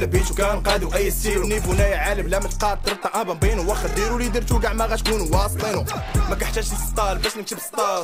بيت وكان قادو اي ستيل نيفو هنايا عالم لا متقاطر طعابا بينو واخا ديرو اللي درتو كاع ما غاتكونو واصلينو ما كحتاجش نسطال باش نكتب سطاش